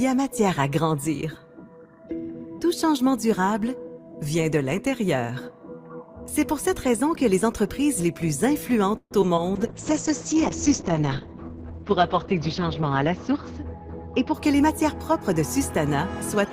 y a matière à grandir. Tout changement durable vient de l'intérieur. C'est pour cette raison que les entreprises les plus influentes au monde s'associent à Sustana pour apporter du changement à la source et pour que les matières propres de Sustana soient